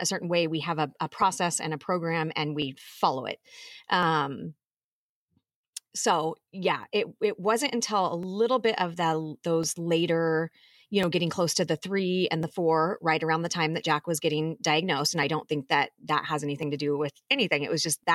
a certain way we have a, a process and a program and we follow it um so yeah, it it wasn't until a little bit of that those later, you know, getting close to the 3 and the 4 right around the time that Jack was getting diagnosed and I don't think that that has anything to do with anything. It was just